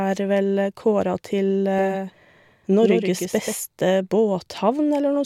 er vel kåra til Norges beste båthavn eller noe